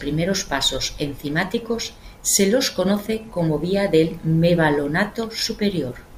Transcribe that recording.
primeros pasos enzimáticos se los conoce como vía del mevalonato superior.